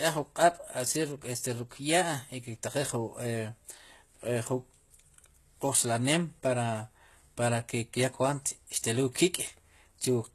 wuk q'aab' este ruk'ya' ke'ktaqiij ju q'oxla'neem para, para ke ya kwaant xtelul wu kik' chu wuk